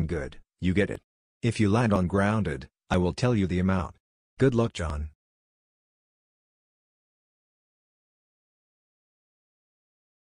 good, you get it. If you land on grounded, I will tell you the amount. Good luck John.